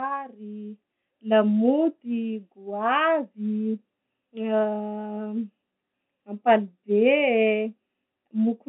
voasary, lamôty, goavy, ampalibe,